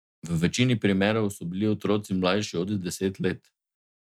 V večini primerov so bili otroci mlajši od deset let.